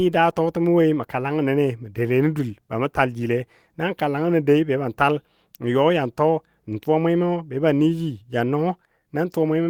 da tɔtəmo woi mə ka langənɔ le, mə doule nən dul bama tal jile na ka langəno doui be ban tal n yɔ yan tuwa mwemɔ ban niji ja nan tuwa mwemo